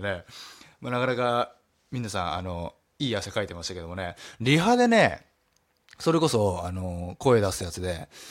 ね、まあ、なかなか皆さんあのいい汗かいてましたけどもねリハでねそれこそあの声出すやつで